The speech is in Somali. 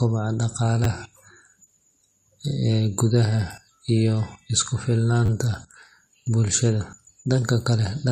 koboca dhaqaalaha gudaha iyo isku filnaanta bulshada. Dhanka kale,